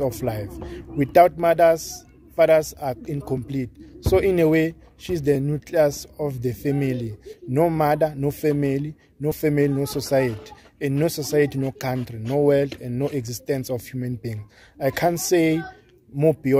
of life. Without mothers, fathers are incomplete. So, in a way, she's the nucleus of the family. No mother, no family, no family, no society. And no society, no country, no world, and no existence of human being. I can't say more beyond